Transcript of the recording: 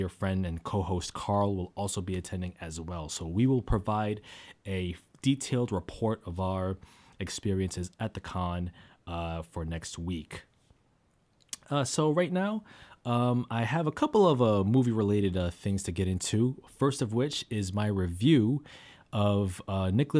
friend and co host Carl will also be attending as well. So we will provide a detailed report of our experiences at the con uh, for next week. Uh, so, right now, um, I have a couple of uh, movie related uh, things to get into. First of which is my review of Nicholas